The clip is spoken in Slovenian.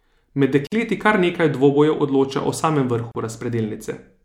Med dekleti kar nekaj dvobojev odloča o samem vrhu razpredelnice.